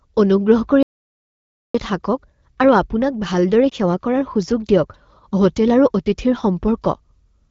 অনুগ্ৰহ কৰি থাকক আৰু আপোনাক ভালদৰে সেৱা কৰাৰ সুযোগ দিয়ক হোটেল আৰু অতিথিৰ সম্পৰ্ক